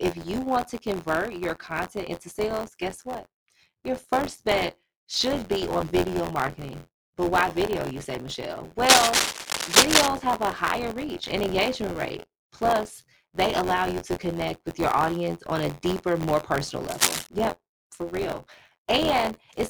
if you want to convert your content into sales, guess what? Your first bet should be on video marketing. But why video, you say, Michelle? Well, videos have a higher reach and engagement rate. Plus, they allow you to connect with your audience on a deeper, more personal level. Yep, for real. And it's